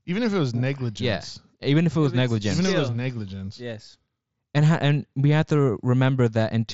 even if it was negligence. Yes. Yeah, even if it was, negligence. Even if it was negligence. Yes. And ha- and we have to remember that in